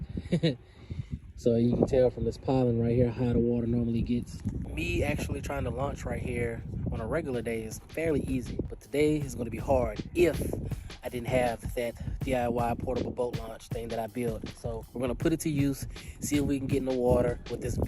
at. so you can tell from this pollen right here how the water normally gets. Me actually trying to launch right here on a regular day is fairly easy, but today is going to be hard if I didn't have that DIY portable boat launch thing that I built. So we're gonna put it to use, see if we can get in the water with this